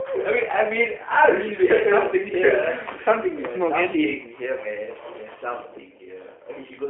I mean we have something here we have something here man we have something here oh she